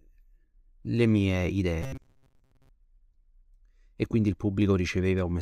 le mie idee. E quindi il pubblico riceveva un